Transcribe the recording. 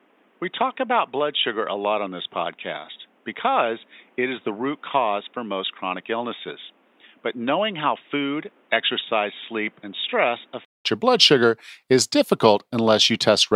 We talk about blood sugar a lot on this podcast because it is the root cause for most chronic illnesses. But knowing how food, exercise, sleep, and stress affect your blood sugar is difficult unless you test